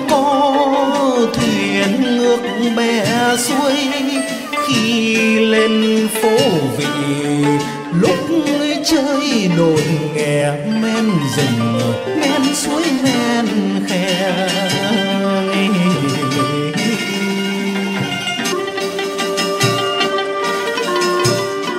có thuyền ngược bè xuôi khi lên phố vị lúc chơi đồn nghe men rừng men suối men